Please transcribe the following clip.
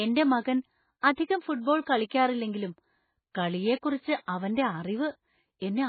എന്‍റെ മകൻ അധികം ഫുട്ബോൾ കളിക്കാറില്ലെങ്കിലും കളിയെക്കുറിച്ച് അവന്‍റെ അറിവ് എന്നെ